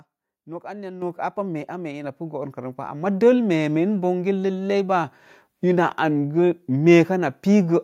nok an ya noka mee ina pu boorum pa ren pa ama dell meemen bonge lailai baa ina ange, meeka, na pii gə